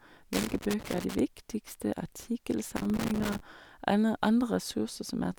Hvilke bøker er de viktigste, artikkelsamlinger, anne andre ressurser som er